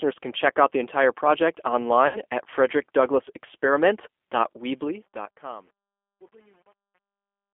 Listeners can check out the entire project online at frederickdouglassexperiment.weebly.com. We'll bring you much more with Annette